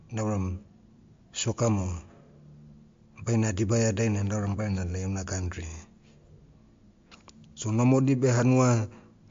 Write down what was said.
nauram, soccer mo, baina dibaia dainai nauram baina la heuna kantri. So nomodi beh hanua-